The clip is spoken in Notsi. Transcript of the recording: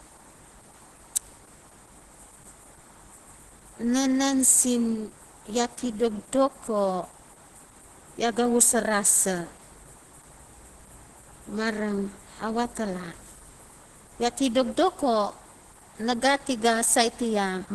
nanan sin ya ti dokdok ya ga xosora sa? Mareng a watala ya, ti dokdok o naga ti ga saiti ya,